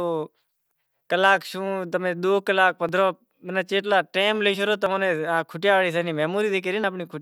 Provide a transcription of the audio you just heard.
کھادھیوں تو نیرانے چکر تھیو تو موں۔ موں بیٹھلو تو موں رو ہاڑو سے تو میں بوٹ اتاریو تو تاڑیو ریو تو میں کیدہو کرے شوں رو۔